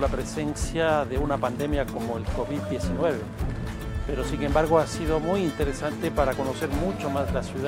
la presencia de una pandemia como el COVID-19, pero sin embargo ha sido muy interesante para conocer mucho más la ciudad